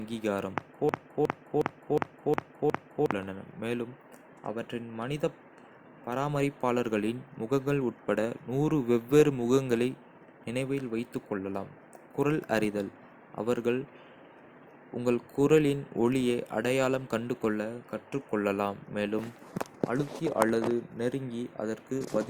அங்கீகாரம்: கொண்டுள்ளன, மேலும் அவற்றின் மனிதப் பராமரிப்பாளர்களின் முகங்கள் உட்பட வெவ்வேறு முகங்களை நினைவில் வைத்துக் கொள்ளலாம். குரல் அறிதல்:அவர்கள் உங்கள் குரலின் ஒலியை அடையாளம் கண்டுகொள்ளக் கற்றுக் கொள்ளலாம், மேலும் அழுத்தி அல்லது நெருங்கி அதற்கு